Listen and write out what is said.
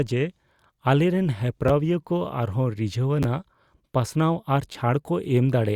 ᱡᱮ ᱟᱞᱮᱨᱮᱱ ᱦᱮᱯᱨᱟᱣᱤᱭᱟᱹ ᱠᱚ ᱟᱨᱦᱚᱸ ᱨᱤᱡᱷᱟᱹᱣᱟᱱᱟᱜ ᱯᱟᱥᱱᱟᱣ ᱟᱨ ᱪᱷᱟᱹᱲ ᱠᱚ ᱮᱢ ᱫᱟᱲᱮᱭᱟᱜᱼᱟ